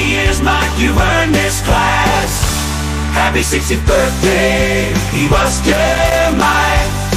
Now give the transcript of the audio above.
years, Mike, you've earned this class Happy 60th birthday, he was Jeremiah.